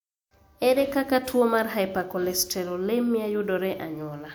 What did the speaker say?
Ere kaka tuo mar hypercholesterolemia yudore anyuola?